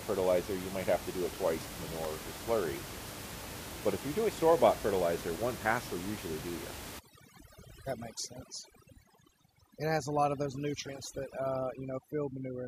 fertilizer, you might have to do it twice with manure or slurry. But if you're doing store bought fertilizer, one pass will usually do you. That makes sense. It has a lot of those nutrients that uh, you know field manure